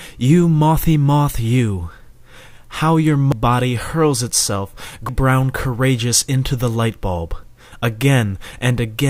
you mothy moth you, how your mothy body hurls itself, grey-brown courageous, into the light bulb, again and again